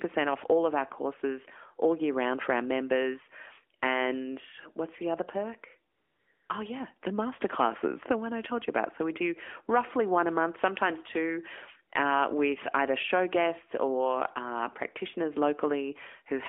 off all of our courses all year round for our members. And what's the other perk? Oh, yeah, the masterclasses, the one I told you about. So we do roughly one a month, sometimes two, uh, with either show guests or uh, practitioners locally who